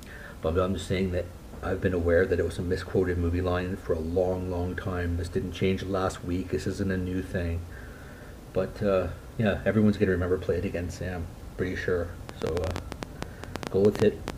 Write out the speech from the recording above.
But I'm just saying that I've been aware that it was a misquoted movie line for a long, long time. This didn't change last week. This isn't a new thing. But uh, yeah, everyone's going to remember Play It Again, Sam. Pretty sure. So uh, Go with it,